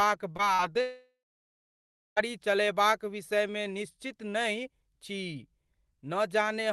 बाद गाड़ी चलयबाक विषयमे निश्चित नहि छी। न जाने